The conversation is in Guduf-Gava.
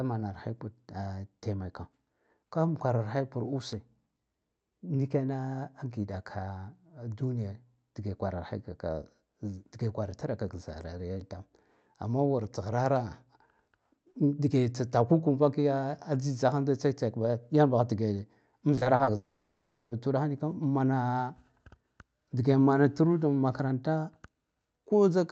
kamar hekur da temaka ka kwarahekur use ndikene ngiɗaka an duniya dige kwarar heka ka dige kwarartraka k zarar yan tam amma wur tsghrara in dige tsa takuka vakiya tsitsaranda tsatsak ba ya bagh dige mtharahak tuɗakh niko mana dike mana truda makaranta ko